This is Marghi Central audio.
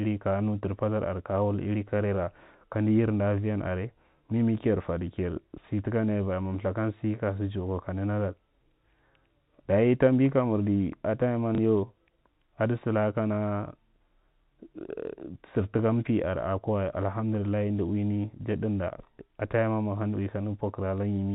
ka wui win kare ra kamda yirnda aviyan are, mimi kajar fadi kajar sa takan aiva ma mithakan sa ka sa jau kwa kanda nadan dayi tambi ka mirdi a tasiman yau ada adlaka kana sar taka mpi are ada kwa wa mhamdillahi amda uini ja ɗinda. A tayiman ma kamɗa ui kamda pwakir alan yimi